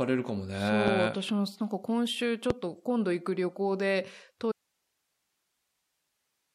れるかもね。そう、私もなんか今週ちょっと今度行く旅行で問